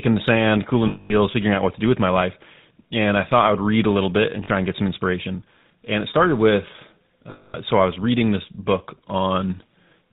the sand, cooling heels, figuring out what to do with my life. And I thought I would read a little bit and try and get some inspiration. And it started with uh, so I was reading this book on